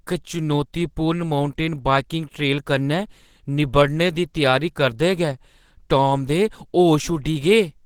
इक चुनौतीपूर्ण mountain biking trail कन्नै निब्बड़ने दी त्यारी करदे गै टॉम दे होश उड्डी गे ।